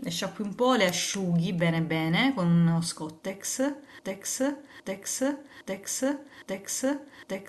le sciacqui un po', le asciughi bene bene con uno Scottex